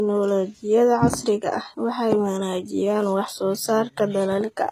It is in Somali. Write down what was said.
Tiknoolajiyada casriga ahi waxay wanaajisaa wax soo saarka dalagga.